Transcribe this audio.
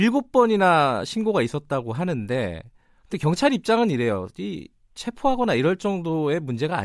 일곱 번이나 신고가 있었다고 하는데 근데 경찰 입장은 이래요. 이 체포하거나 이럴 정도의 문제가